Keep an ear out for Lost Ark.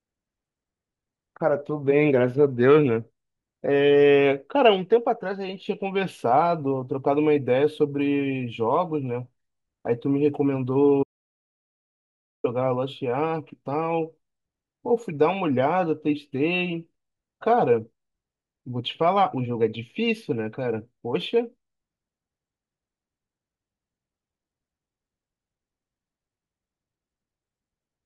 Cara, tudo bem, graças a Deus, né? É, cara, um tempo atrás a gente tinha conversado, trocado uma ideia sobre jogos, né? Aí tu me recomendou, jogar Lost Ark e tal. Pô, fui dar uma olhada, testei. Cara, vou te falar, o jogo é difícil, né, cara? Poxa,